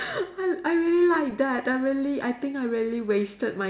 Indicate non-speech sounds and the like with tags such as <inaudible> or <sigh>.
<breath> I I really like that that I really I think I really wasted my